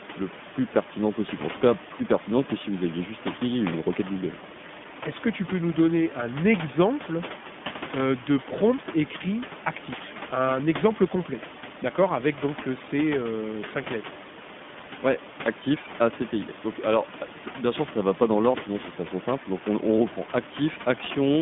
le plus pertinent possible. En tout cas, plus pertinente que si vous aviez juste écrit une requête Google. Est-ce que tu peux nous donner un exemple euh, de prompt écrit actif, un exemple complet, d'accord, avec donc euh, ces euh, cinq lettres. Ouais, actif ACTIF. Donc, alors, euh, bien sûr, ça va pas dans l'ordre, sinon ce serait trop simple. Donc, on, reprend actif, action,